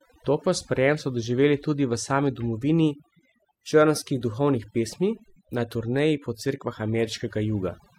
Topel sprejem so doživeli tudi v sami domovini črnskih duhovnih pesmi, na turneji po cerkvah ameriškega juga.